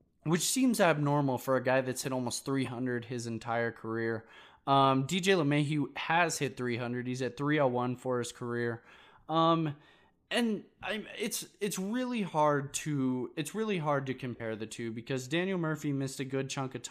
which seems abnormal for a guy that's hit almost 300 his entire career. Um, DJ LeMahieu has hit 300. He's at 301 for his career. Um, and I'm, it's it's really hard to it's really hard to compare the two because Daniel Murphy missed a good chunk of